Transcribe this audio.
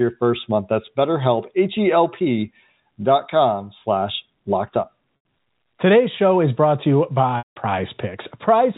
your first month. That's betterhelp, H-E-L-P dot com slash lockdown. Today's show is brought to you by Prize Picks. Prize